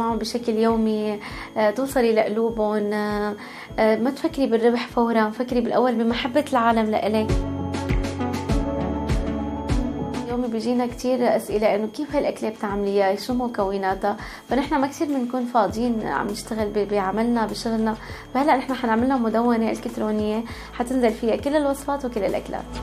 معهم بشكل يومي توصلي لقلوبهم ما تفكري بالربح فورا فكري بالأول بمحبة العالم لإلك اليوم بيجينا كتير اسئله انه كيف هالاكله بتعمليها شو مكوناتها فنحن ما كثير بنكون فاضيين عم نشتغل بعملنا بشغلنا فهلا نحن حنعمل لها مدونه الكترونيه حتنزل فيها كل الوصفات وكل الاكلات